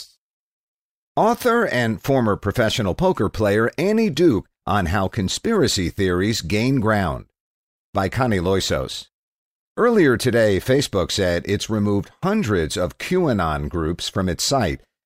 Author and former professional poker player Annie Duke on how conspiracy theories gain ground by Connie Loizos. Earlier today, Facebook said it's removed hundreds of QAnon groups from its site